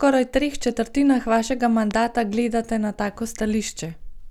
skoraj treh četrtinah vašega mandata gledate na tako stališče?